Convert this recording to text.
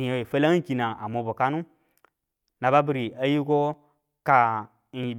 niwe falangu kinangu a mubu kanu. Naba biri a yi ko kanibe